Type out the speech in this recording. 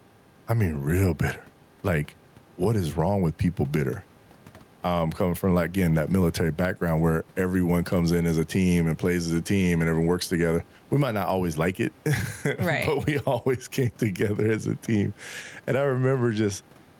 I mean, real bitter. Like, what is wrong with people bitter? Um, coming from like again that military background where everyone comes in as a team and plays as a team and everyone works together. We might not always like it, right. but we always came together as a team. And I remember just